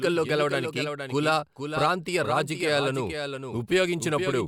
ఎన్నికల్లో గెలవడానికి కుల, ప్రాంతీయ రాజకీయాలను